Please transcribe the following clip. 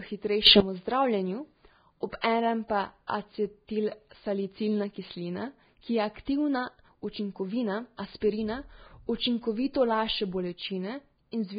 hitrejšemu zdravljenju, obenem pa acetilsalicilna kislina, ki je aktivna učinkovina Aspirina, učinkovito lajša bolečine in